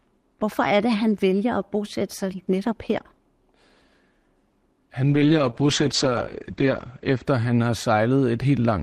Hvorfor er det, han vælger at bosætte sig netop her? Han vælger at bosætte sig der, efter han har sejlet et helt langt